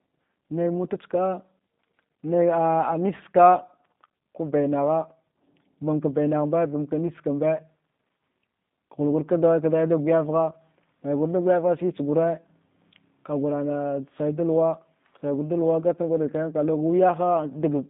nai motachka nai a anischka kobainagha. bamka bainaghmba banka nischkna mba blaghurka dghaida guyavgha dghaigurda guyava skichgura kagur ana sghaida luwa sghaigura luwa gatnughat gur ga kayan kallu gawiyaha dag